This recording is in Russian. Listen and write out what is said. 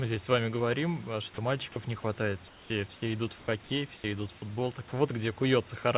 мы здесь с вами говорим, а, что мальчиков не хватает, все, все идут в хоккей, все идут в футбол, так вот где куется